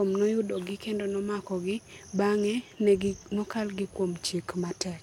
noyudogi, kendo nomakogi, bangé negi, nokalgi kuom chik matek.